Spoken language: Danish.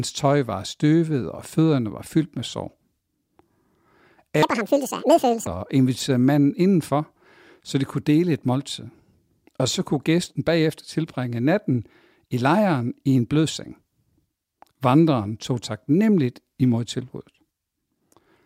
Hans tøj var støvet, og fødderne var fyldt med sorg. Abraham fyldte sig medfølelse og inviterede manden indenfor, så de kunne dele et måltid. Og så kunne gæsten bagefter tilbringe natten i lejren i en blødseng. Vandreren tog taknemmeligt imod tilbuddet.